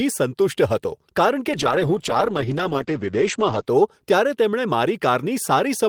સંતુષ્ટ હતો કારણ કે જ્યારે હું ચાર મહિના માટે વિદેશમાં હતો ત્યારે તેમણે મારી કારની સારી